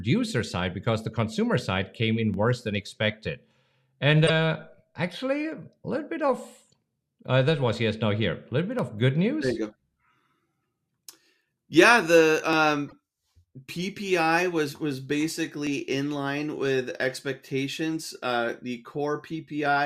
producer side because the consumer side came in worse than expected. And uh, actually, a little bit of uh, that was yes, no, here, a little bit of good news. Go. Yeah, the um, PPI was was basically in line with expectations. Uh, the core PPI,